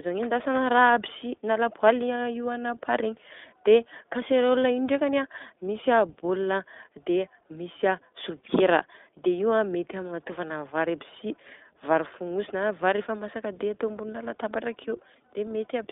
agnendasana raha aby si, na lapoaly io a na paregna. Dia kaserôl io ndrekany an dia miy bôl a dia misy a sopiera dia io a mety agnatovana vary aby si, vary fognosina na vary ef masaka dia atô ambony latabatra akeo, dia mety aby